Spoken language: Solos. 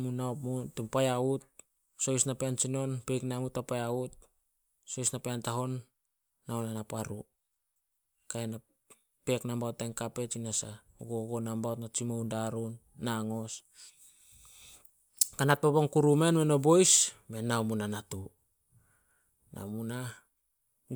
munao mu to paiawod, sohis napean tsinon peik nai mu to paiawod, sohis napean tahon nao mu naparu. peek nambaut die kape tsi sah, gogo nambaut na tsimou darun, nangos. Kanat bobong kuru men o boys be men nao men natu. Nao munah,